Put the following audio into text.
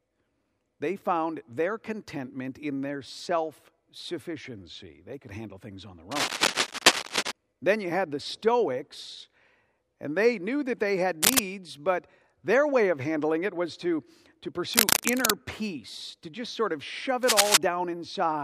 They found their contentment in their self sufficiency, they could handle things on their own. Then you had the Stoics, and they knew that they had needs, but their way of handling it was to, to pursue inner peace, to just sort of shove it all down inside,